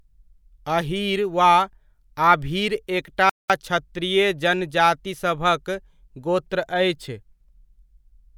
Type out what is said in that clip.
अहीर वा आभीर एकटा क्षत्रिय जनजातिसभक गोत्र अछि।